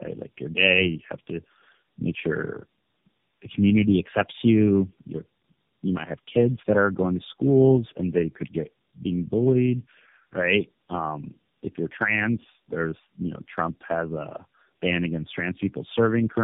right? Like you're gay, you have to make sure the community accepts you, you're you might have kids that are going to schools and they could get being bullied, right? Um, if you're trans, there's, you know, Trump has a ban against trans people serving